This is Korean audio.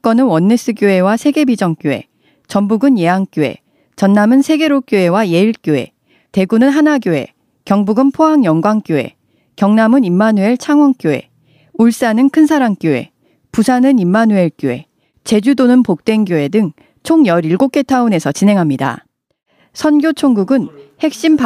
원네스 교회와 세계비전 교회, 전북은 예안교회, 전남은 세계로 교회와 예일 교회, 대구는 하나 교회, 경북은 포항 영광 교회, 경남은 임마누엘 창원 교회, 울산은 큰사랑 교회, 부산은 임마누엘 교회, 제주도는 복된 교회 등 총 17개 타운에서 진행합니다. 선교 총국은 핵심